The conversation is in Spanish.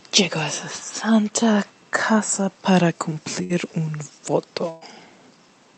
llego a esta santa casa para cumplir un voto.